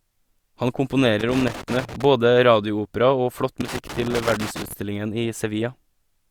Han komponerer om nettene - både radioopera og flott musikk til verdensutstillingen i Sevilla.